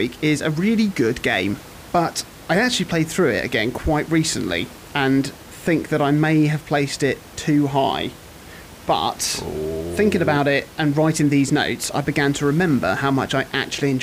week is a really good game, but I actually played through it again quite recently and think that I may have placed it too high but thinking oh. about it and writing these notes, I began to remember how much I actually